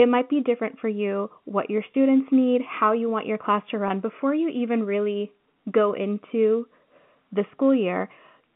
it might be different for you what your students need, how you want your class to run before you even really go into the school year.